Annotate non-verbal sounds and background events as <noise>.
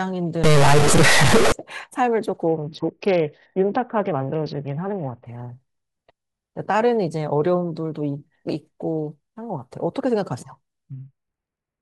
직장인들의 라이프를, <laughs> 삶을 조금 좋게, 윤택하게 만들어주긴 하는 것 같아요. 다른 이제 어려움들도 있, 있고 한 것 같아요. 어떻게 생각하세요? 음.